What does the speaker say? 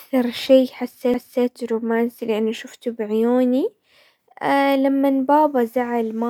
اكثر شي حسيت رومانسي لاني شفته بعيوني، لمن بابا زعل